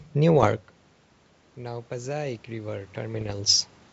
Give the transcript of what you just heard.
Newark, now Passaic River Terminals.